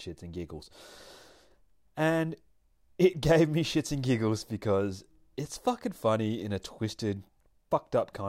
shits and giggles. And it gave me shits and giggles because it's fucking funny in a twisted, fucked up kind